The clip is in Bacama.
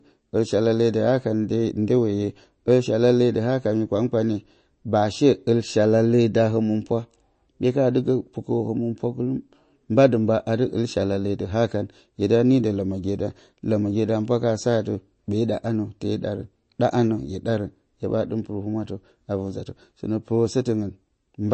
ɨl shalale dɨ haka ndeweye, ɨl shalale dɨ haka mi kpan-kpanye, ba shea ɨl shalele da hǝmɨnpwa. Hye ka ɗɨkǝ pukǝ hǝmɨnpwa mba-dɨ-mba a dɨ ɨl shalale ɨ hakan, hye ta nidǝ lǝmǝgye dan. Lǝmǝgye da hǝmɨnpwa ka sa atɨ, ɓe ɗa anǝ, ɓe ɗa rǝn. Ɗa anǝ hye ɗarǝn. Hye ɓa ɗɨm pɨr humwatǝ a vor nzatǝ. sɨnǝ pǝrǝsǝtɨngɨn